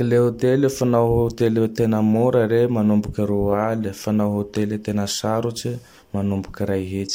le hôtely fa nao hotely tena mora rehe manomboky Roa aly. Fa nao hôtely tena sarotse, manomboke Ray hetsy